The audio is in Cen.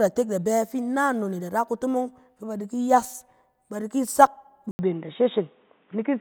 iratek da bɛ fin nna nnon e da ra kutomong fɛ ba da di yas, ba da ki sak mben da shesheng, ni ki